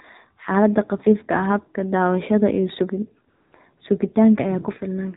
Xaaladaha khafiifka ah, habka daawashada iyo sugitaanka ayaa ku filnaan